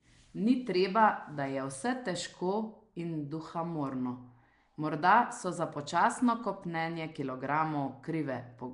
Ni treba, da je vse težko in duhamorno, morda so za počasno kopnenje kilogramov krive